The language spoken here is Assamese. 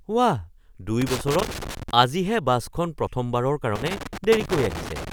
বাহ, ২ বছৰত আজিহে বাছখন প্ৰথমবাৰৰ কাৰণে দেৰীকৈ আহিছে।